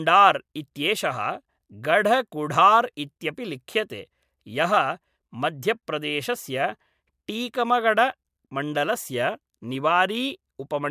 इत्येषः गढकुढार् इत्यपि लिख्यते, यः मध्यप्रदेशस्य टीकमगढमण्डलस्य निवारी